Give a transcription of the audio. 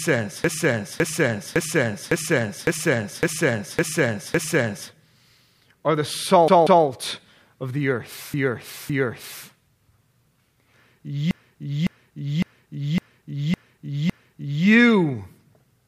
says, are the salt of the earth. You